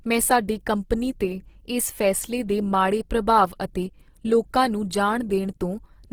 ਮੈਂ ਸਾਡੀ ਕੰਪਨੀ 'ਤੇ ਇਸ ਫੈਸਲੇ ਦੇ ਮਾੜੇ ਪ੍ਰਭਾਵ ਅਤੇ ਲੋਕਾਂ ਨੂੰ ਜਾਣ ਦੇਣ ਤੋਂ